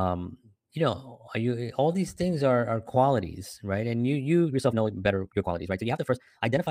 Um, you know, are you all these things are are qualities, right? And you you yourself know better your qualities, right? So you have to first Identify